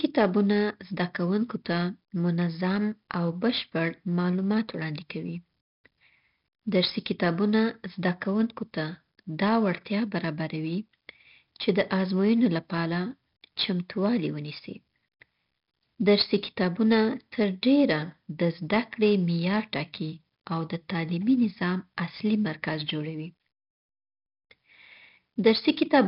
کتابونه زده کوونکو ته منظم او بشپړ معلومات وړاندي کوي. درسي کتابونه زده کوونکو ته دا وړتیا برابروي چې د ازموینو لپاره چمتووالی ونیسي. درسي کتابونه تر ډیره د زده کړې معیار ټاکي او د تعلیمي نظام اصلي مرګز جوړوي. درسي کتابونه